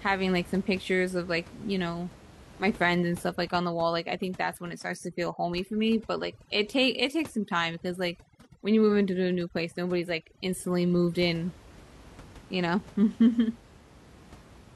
having like some pictures of like, you know, my friends and stuff like on the wall. Like I think that's when it starts to feel homey for me. But like it take it takes some time because like when you move into a new place, nobody's like instantly moved in, you know,